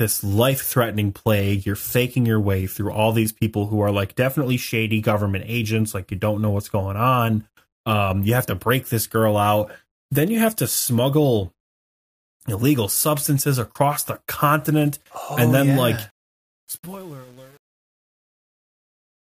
this life-threatening plague, you're faking your way through all these people who are like definitely shady government agents, like you don't know what's going on. Um you have to break this girl out. Then you have to smuggle illegal substances across the continent. Oh, and then, yeah. like, spoiler alert, there is no